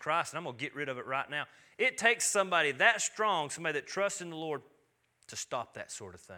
Christ and I'm going to get rid of it right now. It takes somebody that strong, somebody that trusts in the Lord, to stop that sort of thing.